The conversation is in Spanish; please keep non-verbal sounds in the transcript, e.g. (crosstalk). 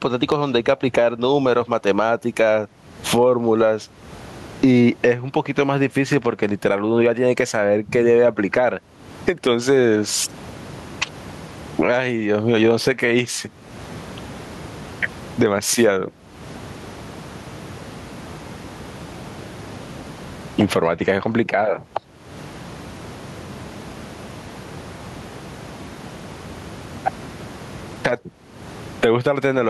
hipotéticos donde hay que aplicar números, matemáticas, fórmulas, y es un poquito más difícil porque literal uno ya tiene que saber qué debe aplicar. (laughs) Entonces, ay, Dios mío, yo no sé qué hice. Demasiado. Informática es complicada. O sea, ¿te gusta la